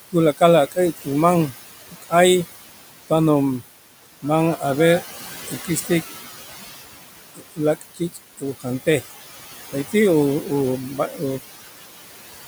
tulakal ak'ä' tuman tuk'ay tan uman ave akäxtik ulaak' ch'iich' ujantej, la'ayti' u- ub'a